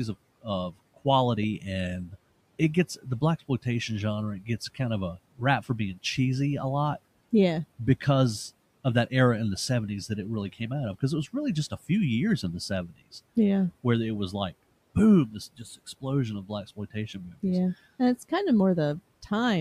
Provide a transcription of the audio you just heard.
of of quality and it gets the black exploitation genre it gets kind of a rap for being cheesy a lot. Yeah, because of that era in the 70s that it really came out of because it was really just a few years in the 70s. Yeah, where it was like boom, this just explosion of black exploitation movies. Yeah, and it's kind of more the time